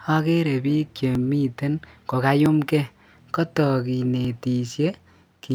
okeree biik chemiten kokayumkee, kotok kinetishe